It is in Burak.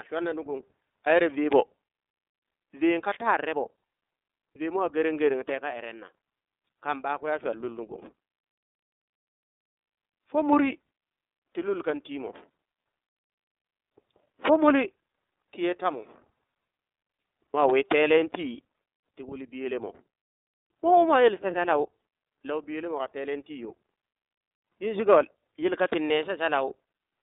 shwanna nu gong a ere ve ɓo ven ka tarareɓo, vee mo gereng gereng te ka eren na kan ɓakwe shwan lul nu gong, fo muri ti lul kan timo, fo muli tiye tamo mwa wi telen tii ti uli biyelemo, mwa u mwa yele shashalau lau biyele mo ka telen ti yo, yinshika yel katin ne shashalau